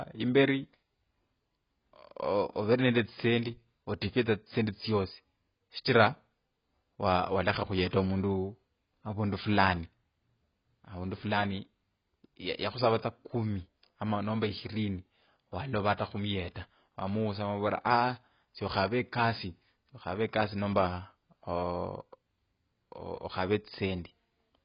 imberi oo overe nende etsisendi otifye tsa tsisendi tsyosi shichira walekha khuyeta omundu avundu fulani, avundu fulani ya yekhisave tsa kumi ama nomba ishirini walova ata khumuyeta wamuusa kamivolera aa tsyo khave ekasi tsyo khave ekasi nomba a a khave etsisendi